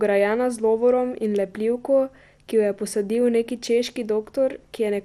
ograjena z lovorom in lepljivko, ki ju je posadil neki češki doktor, ki je